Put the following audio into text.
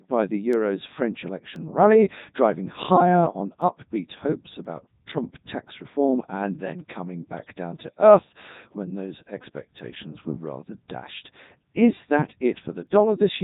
by the Euro's French election rally, driving higher on upbeat hopes about Trump tax reform and then coming back down to earth when those expectations were rather dashed is that it for the dollar this